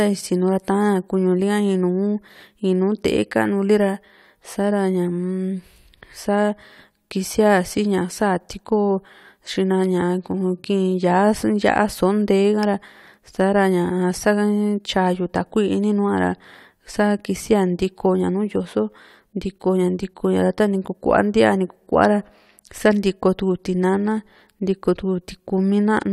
tani sinu ra ta´an kuñuli ha in nùù te´e kanulira sa´ra ña umm saá kisia sii ña sa tikoo xina ñaa kuu kii´n yá´a yá´a soontee ha´ra saa´ra ña sa tyaa yu takui iini nua´ra sa kisia ntikoo ña nùù yoso ntiko ña ntiko ña tani kua ntíaa ni ku kua´ra sa ntikotuku tinana ntikotuku tikumi nanu